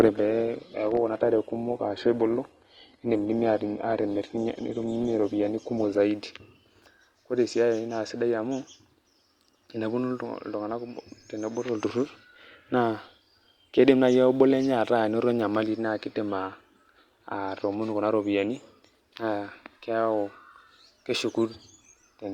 ore pee eeku Kuna tare kumok ashuu ebulu nodimidimi aatimir nitumiemie iropiani kumok zaidi ore sii ae naa sidai amu tebul olturur naa keidim naaji ake obo lenye ataasa enoto enyamali naa keidim atoomonu kuna ropiani naa keeku keshuku tentoki